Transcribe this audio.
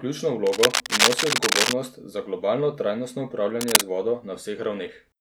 ključno vlogo in nosi odgovornost za globalno trajnostno upravljanje z vodo na vseh ravneh.